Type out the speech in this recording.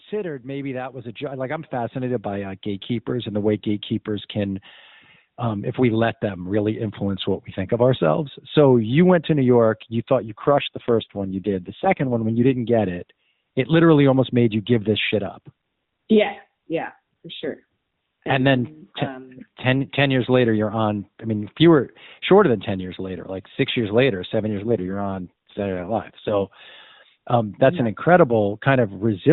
considered maybe that was a job. Like I'm fascinated by uh, gatekeepers and the way gatekeepers can. Um, if we let them really influence what we think of ourselves. So you went to New York, you thought you crushed the first one you did. The second one, when you didn't get it, it literally almost made you give this shit up. Yeah, yeah, for sure and, and then ten, um, ten, 10, years later you're on i mean fewer shorter than 10 years later like six years later seven years later you're on saturday night live so um, that's yeah. an incredible kind of